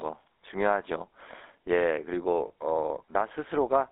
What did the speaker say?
거 중요하죠. 예, 그리고, 어, 나 스스로가